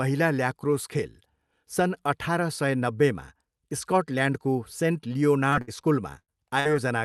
महिला ल्याक्रोस खेल सन् अठार सय नब्बेमा स्कटल्यान्डको सेन्ट लियोनार्ड स्कुलमा आयोजना